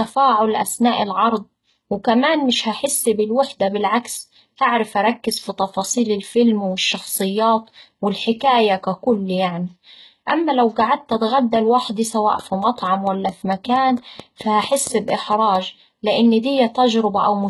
تفاعل أثناء العرض وكمان مش هحس بالوحدة بالعكس هعرف أركز في تفاصيل الفيلم والشخصيات والحكاية ككل يعني. أما لو قعدت اتغدا لوحدي سواء في مطعم ولا في مكان فهحس بإحراج لإن دية تجربة أو